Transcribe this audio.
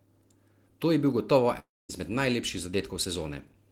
To je bil gotovo izmed najlepših zadetkov sezone!